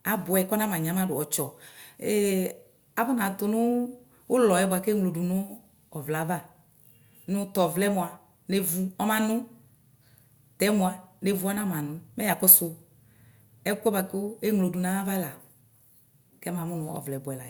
abʋɛ kɔnama nyaladʋ ɔtsɔ. Ee afɔna tʋnʋ ʋlɔɛ bʋakʋ keɣlo dʋnʋ ɔvlɛ ava nʋ tɔvlɛ mʋa nevu ɔmanʋ tɛ mʋa nevʋ ɔnamanʋ mɛ yakɔsʋ ɛkʋɛ keɣlo dʋnʋ ayavala kɛmamʋ ɔvlɛ bʋɛ